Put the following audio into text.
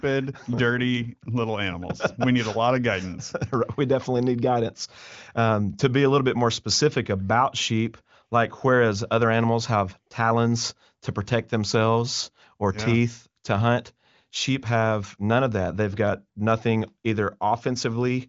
dirty little animals. We need a lot of guidance. we definitely need guidance. Um, to be a little bit more specific about sheep, like whereas other animals have talons to protect themselves or yeah. teeth to hunt, sheep have none of that. They've got nothing either offensively